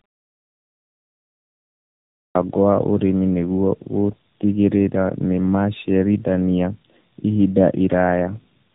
mũbango wa ũrimi nĩguo gũtigĩrĩra nĩ maraciarithania ihinda iraya